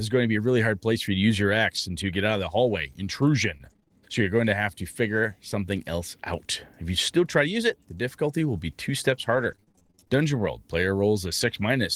is going to be a really hard place for you to use your axe until you get out of the hallway. Intrusion. So you're going to have to figure something else out. If you still try to use it, the difficulty will be two steps harder. Dungeon World, player rolls a 6 minus,